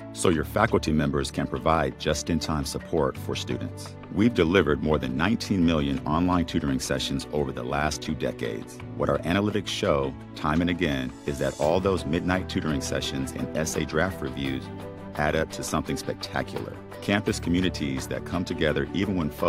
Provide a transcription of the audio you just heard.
so your faculty members can provide just in time support for students. We've delivered more than 19 million online tutoring sessions over the last two decades. What our analytics show, time and again, is that all those midnight tutoring sessions and essay draft reviews add up to something spectacular. Campus communities that come together even when